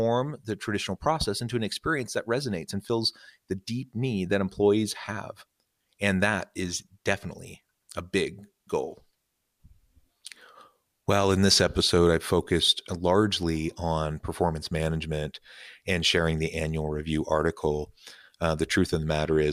the traditional process into an experience that resonates and fills the deep need that employees have. And that is definitely a big goal. Well, in this episode, I focused largely on performance management and sharing the annual review article. Uh, the truth of the matter is,